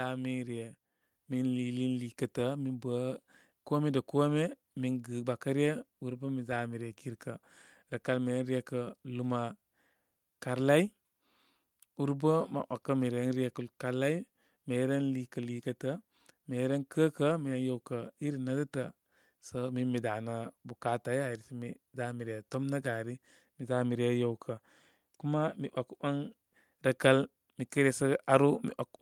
za min re min liilún liikə tə min bə kome da komé min gɨ gbəkə ryə. Úrbə mi za mi re kirkə. Rəkal mi ren rekə luma karlai, úr bə ma ‘wakə mi ren rekə karlai mi reren lúkə liikətə. Mi reren kəkə. Mi ren yewkə. Mi reren kəkə. Mi ren yewkə iri nétətə sə min mi danə bukatai ari sə mi za mi re tomnəgə ari. Miza mi re ywekə. Kuma mi ‘wekə ‘wan, rəkal mi kə resəgə aru mi ‘wakə